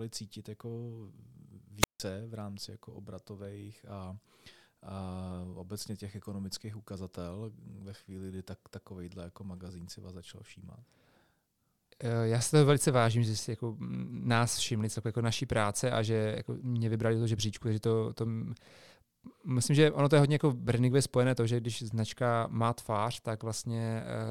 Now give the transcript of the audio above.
cítit jako více v rámci jako obratových a, a obecně těch ekonomických ukazatel ve chvíli, kdy tak, takovýhle jako magazín si vás začal všímat? Eh, já se toho velice vážím, že si jako nás všimli jako naší práce a že jako mě vybrali to žebříčku, takže to, to Myslím, že ono to je hodně jako brandingově spojené to, že když značka má tvář, tak vlastně uh,